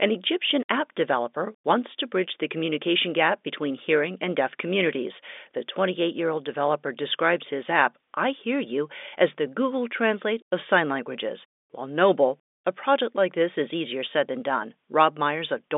an Egyptian app developer wants to bridge the communication gap between hearing and deaf communities. The 28 year old developer describes his app, I Hear You, as the Google Translate of sign languages, while Noble a project like this is easier said than done, Rob Myers of